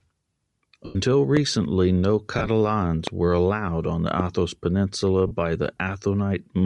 Until recently no Catalans were allowed on the Athos peninsula by the Athonite